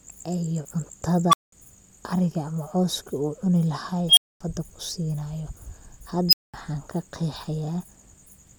iyo cuntada ariga ama coska uu cuni lahay xafada kusinaayo, hada waxan kaqeexi haya